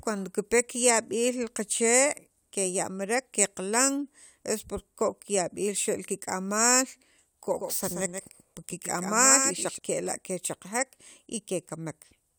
cuando kipe kiya'b'iil li qachee' keyamrek qaqilan es porque ko'k yab'iil chi xe' kik'amal ko'k sanek pi kik'amaal kechaqajek y kekamek.